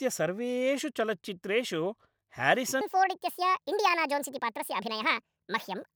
सर्वेषु चलच्चित्रेषु Harrison Ford इत्यस्य इण्डियाना जोन्स् इति पात्रस्य अभिनयः मह्यम्